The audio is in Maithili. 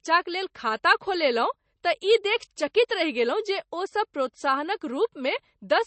बच्चाक लेल खाता खोललहुँ तँ ई देखि चकित रहि गेलहुँ जे ओ सब प्रोत्साहनक रूपमे दश